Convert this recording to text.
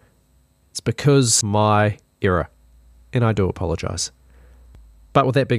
it's because my error. And I do apologize. But with that being